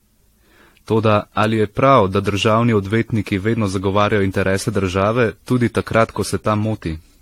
Toda, ali je prav, da državni odvetniki vedno zagovarjajo interese države, tudi takrat, ko se ta moti?